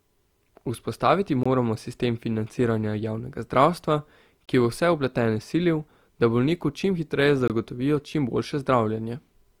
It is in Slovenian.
Vzpostaviti moramo sistem financiranja javnega zdravstva, ki bo vse vpletene silil, da bolniku čim hitreje zagotovijo čim boljše zdravljenje.